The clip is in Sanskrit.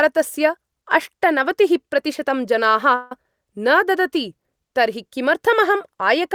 भारतस्य अष्टनवतिः प्रतिशतं जनाः न ददति तर्हि किमर्थम् अहं आयकरं